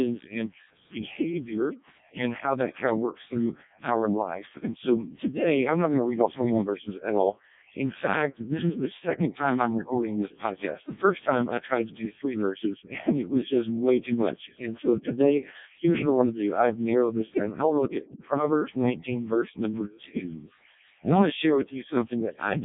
and behavior and how that kind of works through our life. And so today, I'm not going to read all 29 verses at all. In fact, this is the second time I'm recording this podcast. The first time I tried to do three verses and it was just way too much. And so today, here's what I want to do I've narrowed this down. I want to look at Proverbs 19, verse number two. And I want to share with you something that I